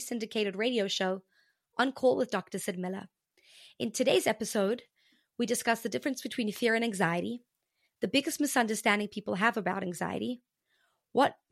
syndicated radio show On Call with Dr. Syd Miller. In today's episode, we discuss the difference between fear and anxiety, the biggest misunderstanding people have about anxiety, what